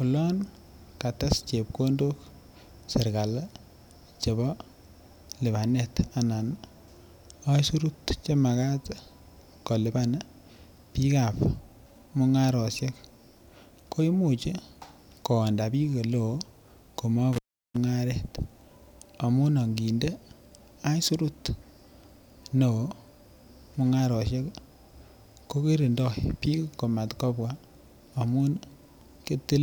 Olan kates chepkondok sergali chebo lubanet anan aisirut chemagat koliban biikabmungarosiek koimuch koonda biik oleoo koonda komakoyae mungaret amun anginde aisirut neo mungarosiek ko kirindoi biik komat kobwa amun kitilen